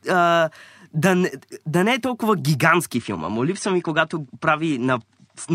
а, да не, да не е толкова гигантски филма. Му липсва ми, когато прави на